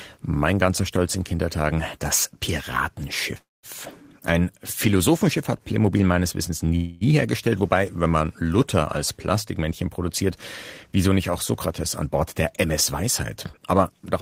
Mein ganzer Stolz in Kindertagen, das Piratenschiff. Ein Philosophenschiff hat Playmobil meines Wissens nie hergestellt, wobei, wenn man Luther als Plastikmännchen produziert, wieso nicht auch Sokrates an Bord der MS Weisheit? Aber darum